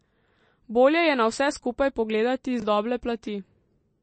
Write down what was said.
Bolje je na vse skupaj pogledati z doble plati.